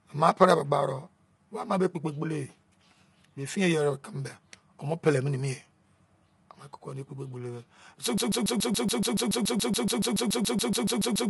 ama pere be gba ro ama be kpe-kpe gbele ye ba ifiyen yere keme ba umu pele ne mi ye ane koko kpe-kpe gbele were mise